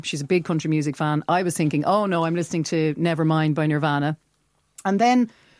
She's a big country music fan. I was thinking, oh no, I'm listening to Nevermind by Nirvana. And then